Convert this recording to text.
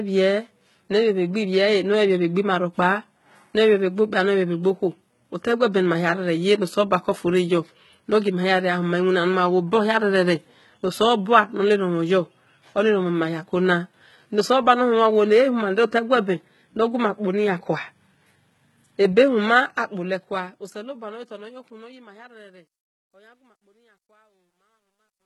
niwe niweaqeva niweaqemaroka niweaqo okpi-kpa niweaqahho ota iqueben nimahireye oselebuka ofure yo niqemahirere ahuma luina ni mali obohirere oselebua nileronouro onaromonmaha coni niselebua uowowo niyaomahuma ota iqueben nqamakoleyaka abeuhma akulekua oselebuanayota nayohu nayomahi rerere oniqumakuleyako mumaunmayakuleyako